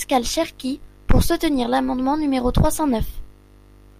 Cherki, pour soutenir l’amendement numéro trois cent neuf.